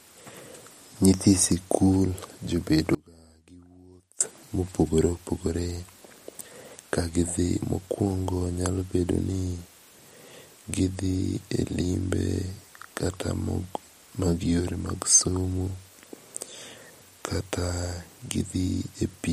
Nyithi sikul jobedo mopogore opogore ka gidhi mokuongo nyalo bedo ni gidhi e limbe kata moko mag yore mag somo, kata gidhi e